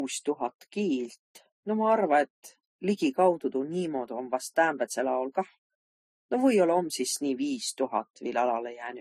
kuus tuhat kiilt. Ma arva, et ligikaudu tuu niimoodu om vast täämbädsel aol kah. No või-ollaq om sis nii viis tuhat viil alalõ jäänüq.